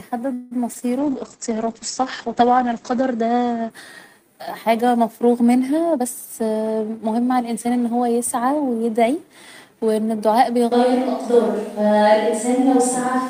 يحدد مصيره باختياراته الصح و طبعا القدر ده حاجة مفروغ منها بس مهم على الإنسان ان هو يسعى و يدعي و أن الدعاء بيغير الأقدار ف الإنسان لو سعى في